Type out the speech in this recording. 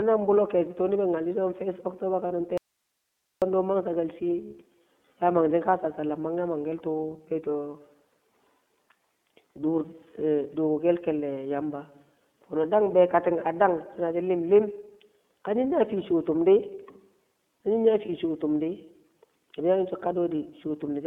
nang bu̱llo̱ a ke̱shi̱ tuu̱ ni̱bi̱ nyal shi̱ so̱ peace cup ka so̱n tee̱ bwe̱ndʉ nubushe̱ maringke̱l chakkal shiye mangshi nka sassalap mangke̱ make̱l, tuu be̱to̱ du̱r dukku̱ke̱l ke̱lle̱ yamba, fo̱no̱ dang be̱kati̱ng a dang shi̱ne̱ she̱ li̱m li̱m, ka nying nya a fɪi̱ chooke̱l tum di̱ na nying nya a fɪi̱ choo̱ tu̱m di nibi nyan ye̱shi̱ so kadi̱ we̱ di̱ sho̱ tu̱m neshe